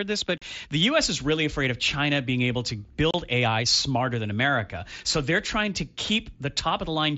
this, but the US is really afraid of China being able to build AI smarter than America. So they're trying to keep the top of the line